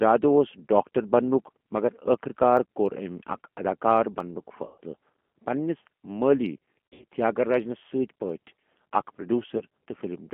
اِرادٕ اوس ڈاکٹر بننُک، مگر ٲخٕر کار کوٚر أمۍ اکھ اداکار بننُک فٲصلہٕ، پنِنِس مٲلۍ ٹی تھیاگراجنہٕ سٕنٛدۍ پٲٹھۍ، اکھ پروڈیوسر تہٕ فِلم